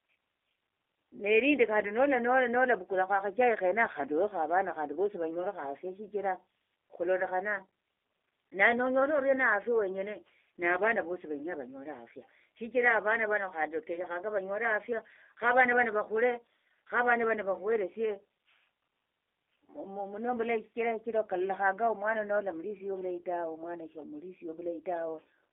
nelindi khandi nolavukulakho akhachai khenakha khandi ohekho avana khandi vosi vanyolekho afia shichira okhulolekhana nawe nonyole oriena afia wenyene navana vosi venya vanyole afia shichira avana vano khandi kenyekhanga vanyole afia khavana vano vakhule khavana vakhuheresie omune mulayi shichira kalolekhanga omwana nolamulisie ovulayi omwana shomulisie ovulayi tawe